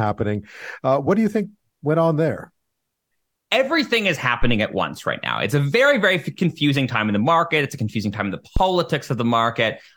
happening. Uh, what do you think went on there? Everything is happening at once right now. It's a very, very confusing time in the market. It's a confusing time in the politics of the market.